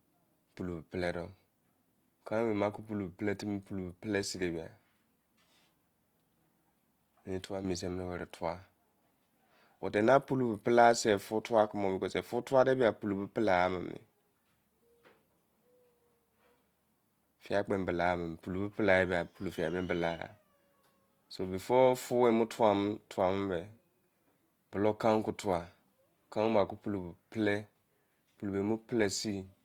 Kene pele- de, pele fua sei puli fua ba, fon fua komo, fia meleye pulo fia kpo mele- agha so- be fore fon fue mie beh bulu emi kai fua kai ke pulk pele, pele sei,